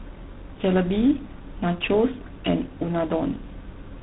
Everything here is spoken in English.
Jalebi Nachos and Unadon